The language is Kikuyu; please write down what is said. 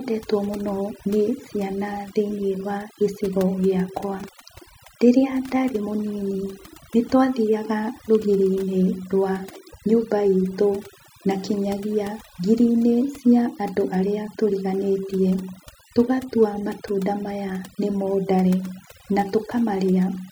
nĩwendetwo mũno nĩ ciana thĩiniĩ wa gĩcigo gĩakwa. Rĩrĩa ndarĩ mũnini nĩtwathiaga rũgiri-inĩ rwa nyũmba itũ, na kinyagia ngiri-inĩ cia andũ arĩa tũriganĩtie. Tũgatua matunda maya nĩmo ndare na tũkamarĩa.